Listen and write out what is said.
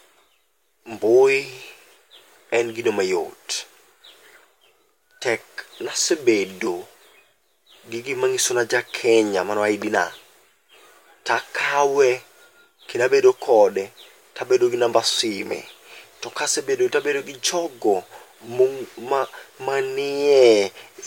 mbui en gino mayo, tek nasebedo gi gimang'iso naja Kenya mano ID na. Takawe kendoabedo kode, tabedo gi namba sime . Tokasebedo tabedo gi jogo mong' manie